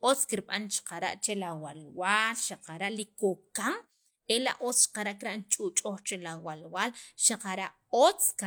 otz kirb'an xaqara' che lawalwaal xaqara' li kokan ela' otz xaqara' kirb'an ch'u'ch'oj che la walwaal xaqara' otz